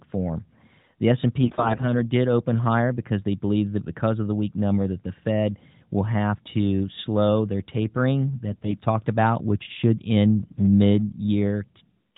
form. The S&P 500 did open higher because they believe that because of the weak number that the Fed will have to slow their tapering that they've talked about, which should end mid-year